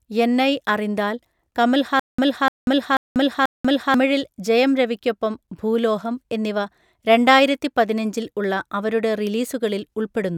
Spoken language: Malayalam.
യെന്നൈ അറിന്താൽ, കമൽഹാസനൊപ്പം തമിഴിൽ ജയം രവിയ്‌ക്കൊപ്പം ഭൂലോഹം എന്നിവ രണ്ടായിരത്തിപതിനഞ്ചിൽ ഉള്ള അവരുടെ റിലീസുകളിൽ ഉൾപ്പെടുന്നു.